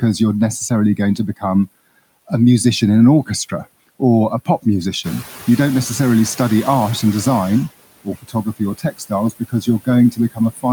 because you're necessarily going to become a musician in an orchestra or a pop musician. You don't necessarily study art and design or photography or textiles because you're going to become a fine